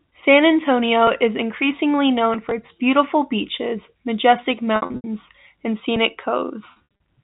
San Antonio is increasingly known for its beautiful beaches, majestic mountains and scenic coves.